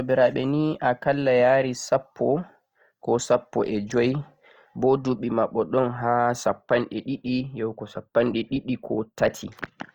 sobiraɓe nii akalla yaran sappo koh sappo e joi, bo duɓe maɓɓe ɗonha sappanɗe ɗiɗi koh tati